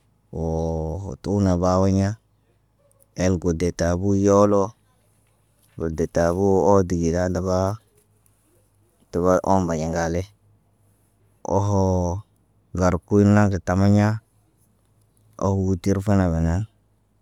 Woo tu una bawoɲa. El got de tabu yoolo. Got de tabuu oodige da dabaa. Tuba oombeɲe ŋgaale. Oho ŋgar kul na se talaɲa, a wotir fana bana,